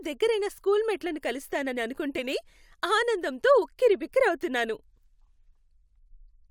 దగ్గరైన స్కూల్ మేట్లను కలుస్తానని అనుకుంటేనే ఆనందంతో ఉక్కిరిబిక్కిరి అవుతున్నాను.